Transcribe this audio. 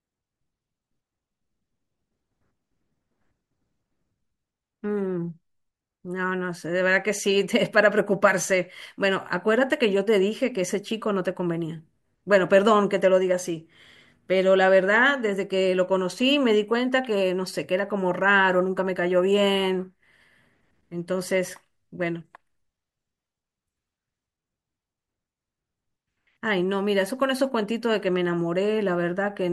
Mm, no, no sé, de verdad que sí, te- es para preocuparse. Bueno, acuérdate que yo te dije que ese chico no te convenía. Bueno, perdón que te lo diga así, pero la verdad, desde que lo conocí me di cuenta que, no sé, que era como raro, nunca me cayó bien. Entonces, bueno, ay, no, mira, eso con esos cuentitos de que me enamoré, la verdad que